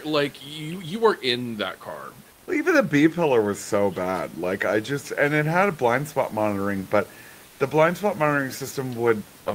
like you you were in that car. Well, even the B pillar was so bad. Like I just and it had a blind spot monitoring, but the blind spot monitoring system would I'm